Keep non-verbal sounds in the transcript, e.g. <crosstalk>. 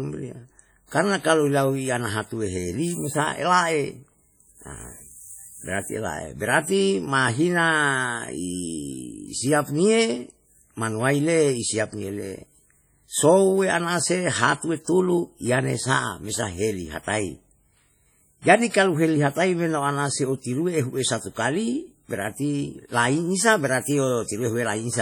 umriya. karna ilau iayana hatue heri mesae ela'e <hesitation> berarti ela'e, berarti mahina isiap niyemanuwai le'e ni siap niye le'e. souwe anase hatue tulu yane sa'a mesa herihatai, jadi kalu helihati me nau anase oyiluwe ehue satu kali berarti lain insa berarti yo seme huwe lainsa